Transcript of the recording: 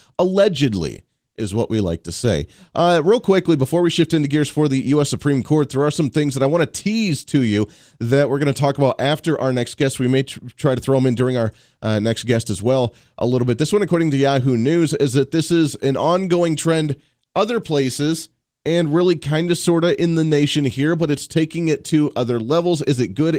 Allegedly is what we like to say. Uh, real quickly, before we shift into gears for the U.S. Supreme Court, there are some things that I want to tease to you that we're going to talk about after our next guest. We may tr- try to throw them in during our uh, next guest as well a little bit. This one, according to Yahoo News, is that this is an ongoing trend other places and really kind of sort of in the nation here, but it's taking it to other levels. Is it good?